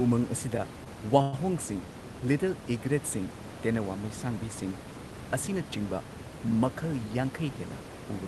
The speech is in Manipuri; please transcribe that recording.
ꯎꯃꯪ ꯑꯁꯤꯗ ꯋꯥꯍꯣꯡꯁꯤꯡ, ꯂꯤꯇꯜ ꯏꯒ꯭ꯔꯦꯠꯁꯤꯡ, ꯇꯦꯅꯋꯥ ꯃꯩꯁꯥꯡꯕꯤꯁꯤꯡ ꯑꯁꯤꯅꯆꯤꯡꯕ ꯃꯈꯜ ꯌꯥꯡꯈꯩ ꯍꯦꯟꯅ ꯎꯕ